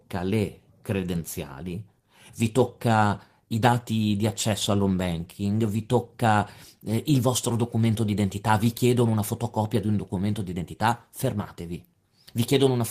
le credenziali, vi tocca i dati di accesso all'home banking, vi tocca eh, il vostro documento d'identità, vi chiedono una fotocopia di un documento d'identità, fermatevi vi chiedono una